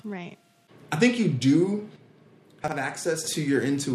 Right. I think you do have access to your